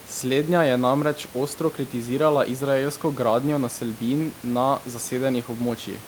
Slednja je namreč ostro kritizirala izraelsko gradnjo naselbin na zasedenih območjih.